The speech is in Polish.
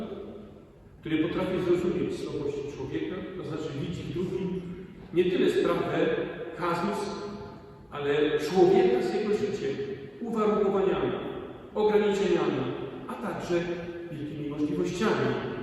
który potrafi zrozumieć słabości człowieka, to znaczy widzi w drugim nie tyle sprawę kazus, ale człowieka z jego życiem, uwarunkowaniami, także wielkimi możliwościami.